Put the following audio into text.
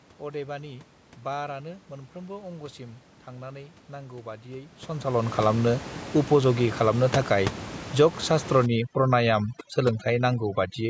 अदेबानि बारआनो मोनफ्रोमबो अंगसिम थांनानै नांगौ बादियै सनसालन खालामनो उपयोगी खालामनो थाखाय योग शास्त्रनि प्रानायाम सोलोंथाइ नांगौ बादियै